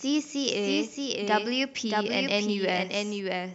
C C A W P and N U